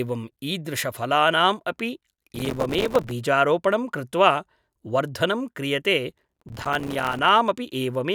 एवम् ईदृशफलानाम् अपि एवमेव बीजारोपणं कृत्वा वर्धनं क्रियते धान्यानामपि एवमेव